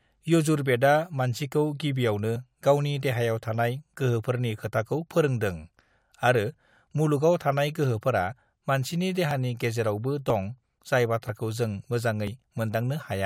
यजुरबेदआ मानसिखौ गिबियावनो गावनि देहायाव थानाय गोहोफोरनि खोथाखौ फोरोंदों आरो मुलुगआव थानाय गोहोफोरा मानसिनि देहानि गेजेरावबो दं जाय बाथ्राखौ जों मोजाङै मोनदांनो हाया